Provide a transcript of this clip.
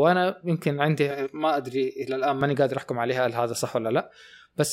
وانا يمكن عندي ما ادري الى الان ماني قادر احكم عليها هل هذا صح ولا لا بس